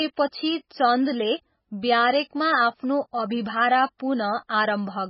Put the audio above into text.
चन्दले ब्यारेकमा आफ्नो अभिभारा पुनःआरम्भ